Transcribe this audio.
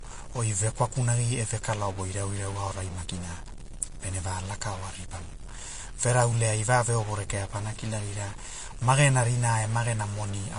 oi vekwakunagi e ve kala woi irauirau aorai makira, pene va laka oa ripamu, verauleai ve veovo rekea pana kilagira, magena rinaa a magena moni,